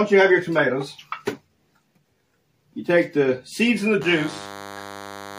once you have your tomatoes, take the seeds and the juice